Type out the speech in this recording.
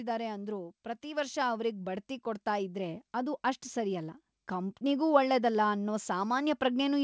ಮಾಡ್ತಿದಾರೆ ಅಂದ್ರೂ ಪ್ರತೀವರ್ಷ ಅವ್ರಿಗ್‌ ಬಡ್ತಿ ಕೊಡ್ತಾ ಇದ್ರೆ ಅದು ಅಷ್ಟ್‌ ಸರಿಯಲ್ಲ‌, ಕಂಪ್ನಿಗೂ ಒಳ್ಳೇದಲ್ಲ ಅನ್ನೋ ಸಾಮಾನ್ಯ ಪ್ರಜ್ಞೆನೂ